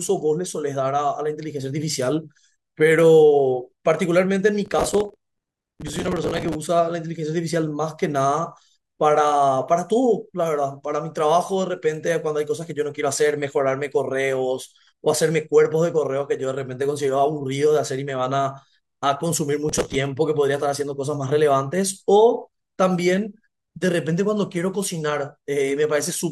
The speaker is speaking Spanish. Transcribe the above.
uso vos le solés dar a, a la inteligencia artificial, pero particularmente en mi caso yo soy una persona que usa la inteligencia artificial más que nada para, para todo, la verdad. Para mi trabajo, de repente, cuando hay cosas que yo no quiero hacer, mejorarme correos o hacerme cuerpos de correos que yo de repente considero aburrido de hacer y me van a, a consumir mucho tiempo, que podría estar haciendo cosas más relevantes. O también, de repente, cuando quiero cocinar, eh, me parece súper